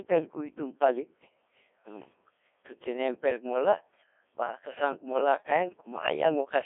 tempel kuitung pali tutinempel kumola ba kesang kumola kaeng kuma ayang ngokasih